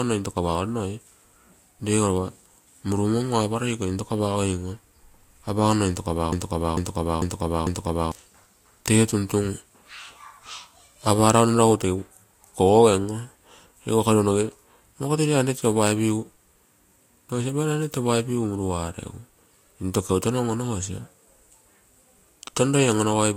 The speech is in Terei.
into apogonnoi, rego ropa mungu aparoi ee intoko apagonno. Tege tuntugu aparonnorogu kogogem. Egu ako irou noge iko three hundred opampigu muruaro. Ton roie on onogoipum